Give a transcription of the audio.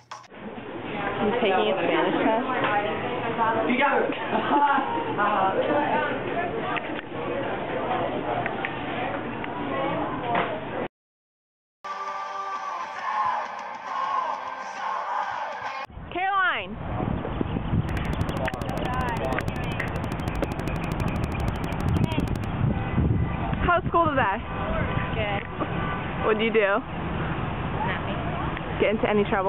I'm taking a Spanish test. You got it. How's school today? Good. What'd you do? Nothing. Get into any trouble?